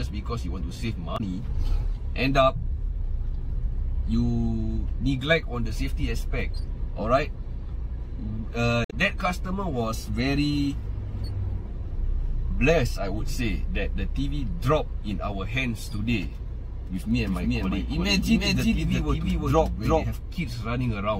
just because you want to save money end up you neglect on the safety aspect all right uh, that customer was very blessed I would say that the TV drop in our hands today with me and my colleague. Imagine if the TV were to drop when they have kids running around.